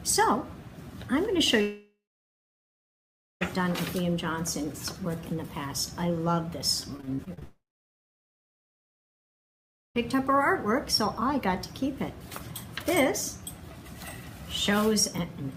So, I'm going to show you have done with William Johnson's work in the past. I love this one. It picked up her artwork, so I got to keep it. This shows